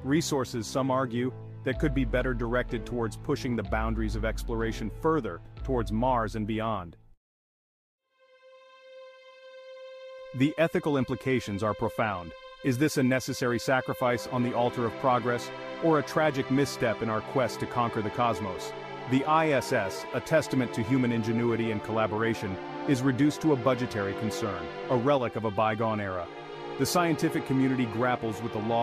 Resources, some argue, that could be better directed towards pushing the boundaries of exploration further, towards Mars and beyond. The ethical implications are profound. Is this a necessary sacrifice on the altar of progress, or a tragic misstep in our quest to conquer the cosmos? The ISS, a testament to human ingenuity and collaboration, is reduced to a budgetary concern, a relic of a bygone era. The scientific community grapples with the loss